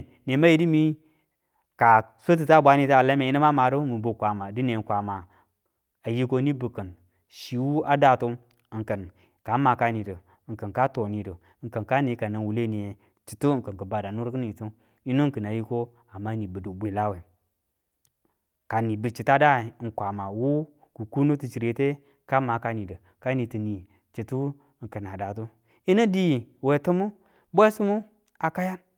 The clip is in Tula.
ne mang yidi mi ka swatita bwaneta lame yinu mang madu min biu kwama dine kwama a yiko ni biu kin chiwu a datu ng kin ka makanidu kinka toni du ka ni kanang wuwule niye chitu kin ki bada nurkinitu, yinu kin a yi ko ni bidu bwilawe, ka ni biu chita dange kwama wu ki ku nutu chirete ka makanidu ka nituni chitu kina datu. Yinu di we timure bwesimu a kayan.